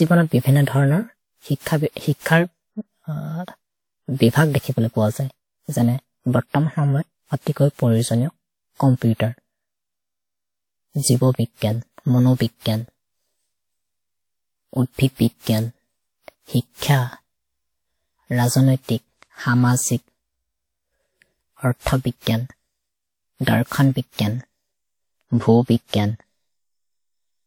जिबनद् बिव्हेनेद् हर्नर्, हिकर् बिव्हग् देखि बोले ग्वजे, जने बर्तम् हमए अतिकोइ पोरिजोन्यो कोम्प्üतर्। जिबोबिक्केन्, मोनोबिक्केन्, उद्पिपिक्केन्, हिक्य, रजोनेतिक्, हमसिक्, हर्त बिक्केन्, दर्खन् बिक्केन्, भोबिक्केन्,